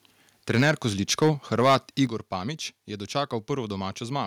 Trener kozličkov, Hrvat Igor Pamić, je dočakal prvo domačo